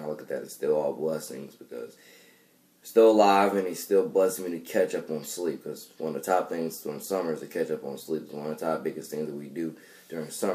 I look at that, it's still all blessings because still alive and he's still blessing me to catch up on sleep because one of the top things during summer is to catch up on sleep. It's one of the top biggest things that we do during summer,